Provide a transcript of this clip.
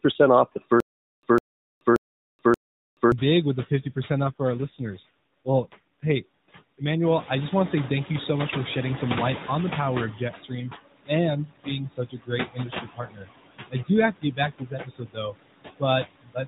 off the first big with the 50% off for our listeners. Well, hey, Emmanuel, I just want to say thank you so much for shedding some light on the power of Jetstream and being such a great industry partner. I do have to get back to this episode though, but let's